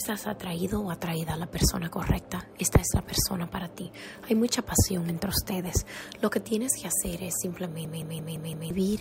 estás atraído o atraída a la persona correcta. Esta es la persona para ti. Hay mucha pasión entre ustedes. Lo que tienes que hacer es simplemente recibir